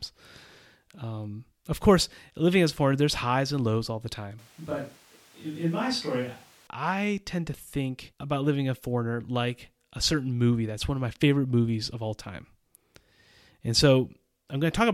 Um, of course, living as a foreigner, there's highs and lows all the time. But in, in my story, I, I tend to think about living a foreigner like a certain movie that's one of my favorite movies of all time. And so I'm going to talk